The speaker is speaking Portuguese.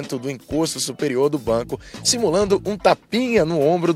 do encosto superior do banco, simulando um tapinha no ombro do